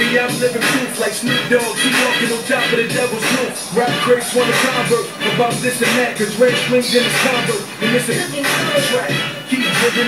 Homie, I'm living proof like Snoop Dogg. She walking on top of the devil's roof. Rap critics want to convert about this and that, cause red slings in his convert. And this is right. Keep dribbling